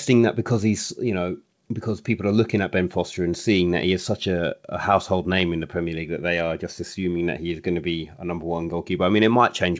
that because he's, you know, because people are looking at Ben Foster and seeing that he is such a, a, household name in the Premier League that they are just assuming that he is going to be a number one goalkeeper. I mean, it might change